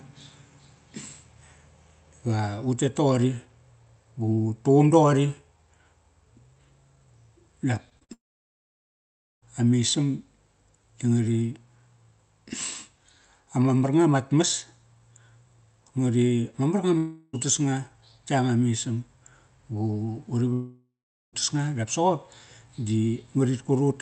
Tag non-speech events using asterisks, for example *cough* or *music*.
*noise* va u tet toqori. Ba ut tuqum doqori. Dak. a misam da ngari *noise* ama mar nga mat mas. Ngari, ma mar nga utas nga, yanga misam. Ba uri butas nga dap soqop di ngarit kurut